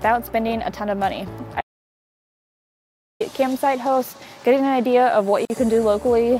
without spending a ton of money. I campsite host, getting an idea of what you can do locally